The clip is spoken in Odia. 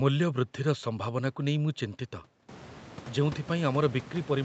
ମୂଲ୍ୟ ବୃଦ୍ଧିର ସମ୍ଭାବନାକୁ ନେଇ ମୁଁ ଚିନ୍ତିତ, ଯେଉଁଥିପାଇଁ ଆମର ବିକ୍ରି